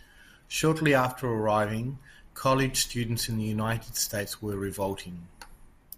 Shortly after arriving, college students in the United States were revolting.